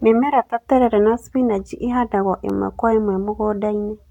Mĩmera ta terere na spinanji ĩhandagwo ĩmwe kwa ĩmwe mũgũnda-inĩ.